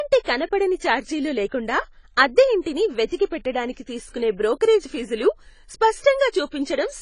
కనబడని ఛార్జీలు లేకుండా అద్దె ఇంటిని వెతికి పెట్టడానికి తీసుకునే బ్రోకరేజ్ ఫీజులు స్పష్టంగా చూపించటం